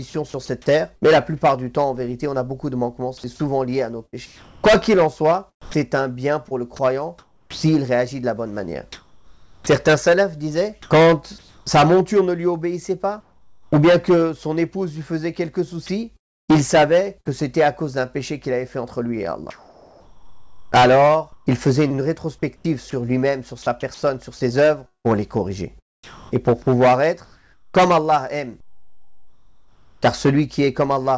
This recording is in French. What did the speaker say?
punition sur cette terre, mais la plupart du temps, en vérité, on a beaucoup de manquements, c'est souvent lié à nos péchés. Quoi qu'il en soit, c'est un bien pour le croyant s'il réagit de la bonne manière. Certains salafs disaient, quand sa monture ne lui obéissait pas, ou bien que son épouse lui faisait quelques soucis, il savait que c'était à cause d'un péché qu'il avait fait entre lui et Allah. Alors, il faisait une rétrospective sur lui-même, sur sa personne, sur ses œuvres, pour les corriger. Et pour pouvoir être comme Allah aime. Car celui qui est comme Allah